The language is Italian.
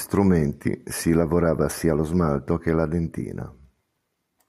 strumenti si lavorava sia lo smalto che la dentina.